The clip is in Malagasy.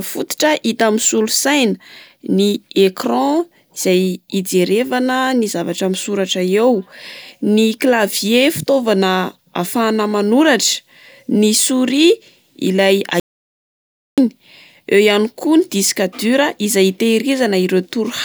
fototra hita amin'ny solosaina: ny écran izay ijerevana ny zavatra misoratra eo, ny clavier fitaovana ahafahana manoratra, ny souris ilay iny. Eo ihany koa ny disque dur izay itehirizana ireo toro